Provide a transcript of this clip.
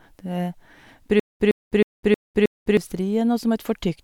Det brukes middelindustrien og som et